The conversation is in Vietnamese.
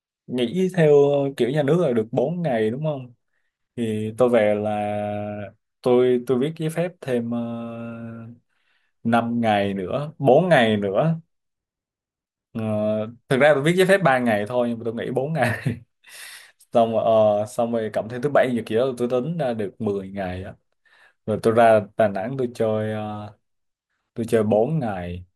nghỉ theo kiểu nhà nước là được 4 ngày đúng không? Thì tôi về là tôi tôi viết giấy phép thêm uh, 5 ngày nữa, 4 ngày nữa. Ờ, thực ra tôi viết giấy phép 3 ngày thôi nhưng mà tôi nghỉ 4 ngày. Xong rồi, ờ, xong rồi cộng thêm thứ bảy nhật gì đó tôi tính ra được 10 ngày á. Rồi tôi ra Đà Nẵng tôi chơi ờ, tôi chơi 4 ngày.